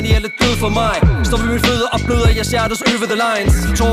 I er lidt død for mig Står vi mine fødder og bløder jeres hjertes øvede lines Tårne